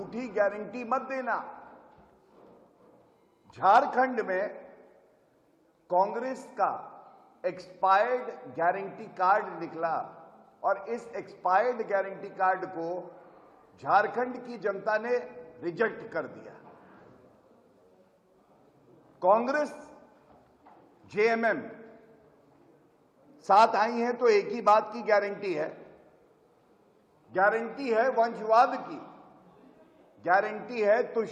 झूठी गारंटी मत देना झारखंड में कांग्रेस का एक्सपायर्ड गारंटी कार्ड निकला और इस एक्सपायर्ड गारंटी कार्ड को झारखंड की जनता ने रिजेक्ट कर दिया कांग्रेस जेएमएम साथ आई है तो एक ही बात की गारंटी है गारंटी है वंशवाद की गारंटी है